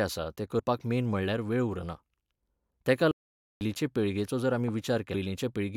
आसा तें करपाक मेन म्हळ्यार वेळ उरना. तेका पयलींचे पिळगेचो जर आमी विचार पयलीचे पिळगेक